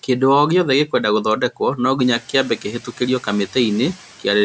kĩĩndũ ogĩothe gĩkũenda gũthondekwo nonginya kĩambe kĩhetũkĩrio kamĩtĩinĩ